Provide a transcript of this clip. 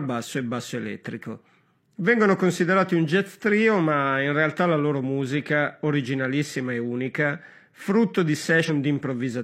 contrabbasso e basso elettrico. Vengono considerati un jazz trio, ma in realtà la loro musica, originalissima e unica, frutto di session di